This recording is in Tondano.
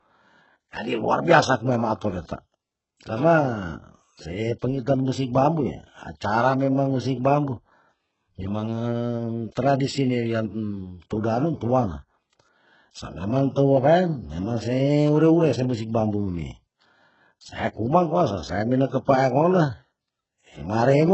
jadi luar biasa kume meato weta karna se pengitan musik bambue acara memang musik bambu memangeng tradisi ne wian toudanou tu wanga sa memang tewewen memang se ure ure se musik bambu mome seakumang kwa sesea mina kepaangola meima rengu